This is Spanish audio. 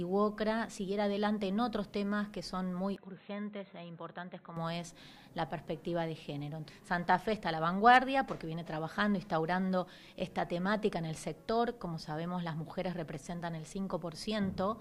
UOCRA, siguiera adelante en otros temas que son muy urgentes e importantes como es la perspectiva de género. Santa Fe está a la vanguardia porque viene trabajando, instaurando esta temática en el sector. Como sabemos, las mujeres representan el 5%